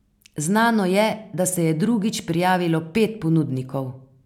Znano je, da se je drugič prijavilo pet ponudnikov.